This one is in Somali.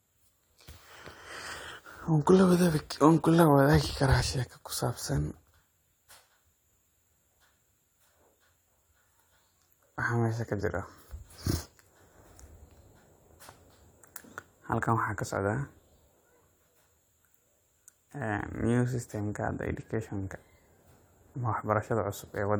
Waan kula wadaagi karaa sheeko ku saabsan waxa meeshaan ka jiro. Halkaan waxaa ka socdaa new system hadda ee education-ka ama waxbarashada cusub ee